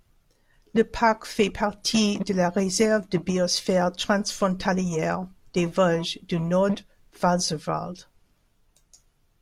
Le parc fait partie de la réserve de biosphère transfrontalière des Vosges du Nord-Pfälzerwald.